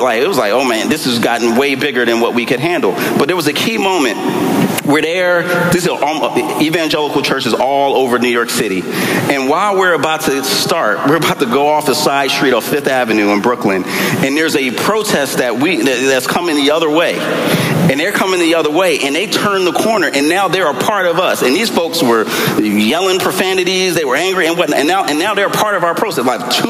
like. It was like, oh man, this has gotten way bigger than what we could handle. But there was a key moment we're there. This is evangelical churches all over New York City. And while we're about to start, we're about to go off a side street of Fifth Avenue in Brooklyn, and there's a protest that we that's coming the other way and they're coming the other way and they turn the corner and now they're a part of us and these folks were yelling profanities they were angry and whatnot and now, and now they're a part of our process like to